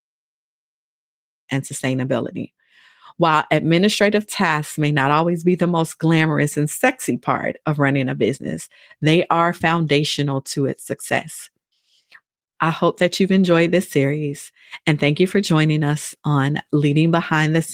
a focus on growth and sustainability. While administrative tasks may not always be the most glamorous and sexy part of running a business, they are foundational to its success. I hope that you've enjoyed this series and thank you for joining us on Leading Behind the